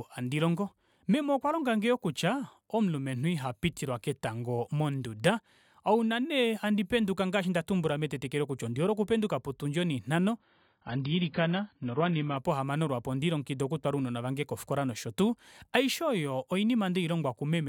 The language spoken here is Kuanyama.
handi longo. Meme okwa longange yoo kutya omulumenhu ihapitilwa ketango monduda, ouna nee handi penduka ngaashi ndatumbula metetekelo kutya ondi hole okupenduka potundi oninanho handiilikana nolwanima potuni onihamano lwaapo onde lilongekidia oku twala ounona vange kofikola nosho tuu, aishe oyo oinima ndeilongwa kumeme